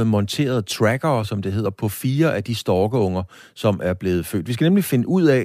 monteret trackere, som det hedder, på fire af de storkeunger, som er blevet født. Vi skal nemlig finde ud af,